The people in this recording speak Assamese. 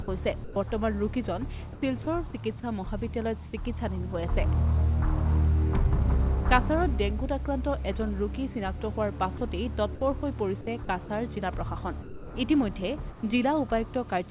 হৈছে বৰ্তমান ৰোগীজন শিলচৰ চিকিৎসা মহাবিদ্যালয়ত চিকিৎসাধীন হৈ আছে কাছাৰত ডেংগুত আক্ৰান্ত এজন ৰোগী চিনাক্ত হোৱাৰ পাছতেই তৎপৰ হৈ পৰিছে কাছাৰ জিলা প্ৰশাসন ইতিমধ্যে জিলা উপায়ুক্ত